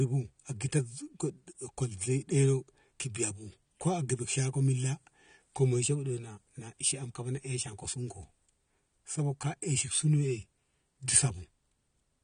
bu kita kwal zei ɗono ki biyya bu ko a gaba shago milla ko moishe bu na isha am kaba na eshen ko sun ko sabo ka esha sun ye disa bu